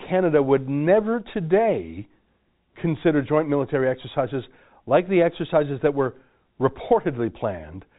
Canada would never today consider joint military exercises like the exercises that were reportedly planned